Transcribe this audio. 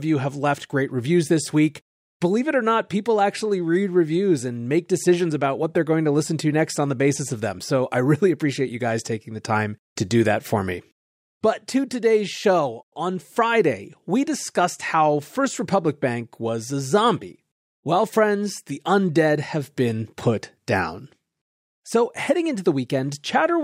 you have left great reviews this week believe it or not, people actually read reviews and make decisions about what they're going to listen to next on the basis of them. So I really appreciate you guys taking the time to do that for me. But to today's show, on Friday, we discussed how First Republic Bank was a zombie. Well, friends, the undead have been put down. So, heading into the weekend, chatter